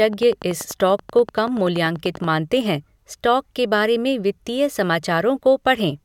इस स्टॉक को कम मूल्यांकित मानते हैं, स्टॉक के बारे में वित्तीय समाचारों को पढ़ें।